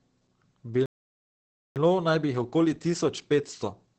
Bilo naj bi jih okoli tisoč petsto.